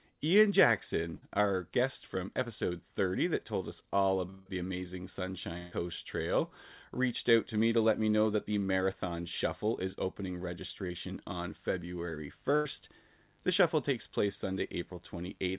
Ian Jackson, our guest from episode 30 that told us all about the amazing Sunshine Coast Trail, reached out to me to let me know that the Marathon Shuffle is opening registration on February 1st. The shuffle takes place Sunday, April 28th, and